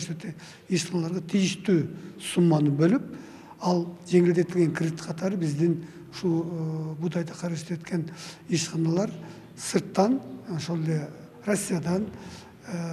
арежете ишканаларга тийиштүү сумманы бөлүп ал жеңилдетилген кредит катары биздин ушул э, буудайда каражат эткен ишканалар сырттан ошол эле россиядан э,